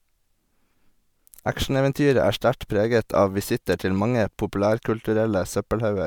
Actioneventyret er sterkt preget av visitter til mange populærkulturelle søppelhauger.